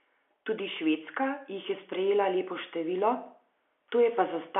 Tudi Švedska jih je sprejela lepo število, to je pa za